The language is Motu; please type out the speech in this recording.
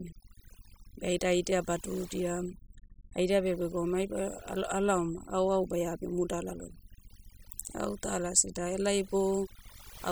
Beh aida idia badurudiam. Haida beh begoum aibe, al- alaom auau baia abimu dalalo. Auta lasi da helai bou,